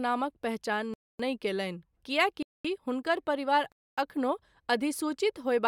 नामक पहचान नहि कयलनि, किएकी हुनकर परिवार एखनो अधिसूचित होयबाक